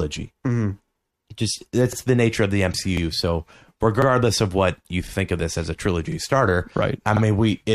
trilogy. Mm-hmm. Just that's the nature of the MCU. So regardless of what you think of this as a trilogy starter. Right. I mean, we it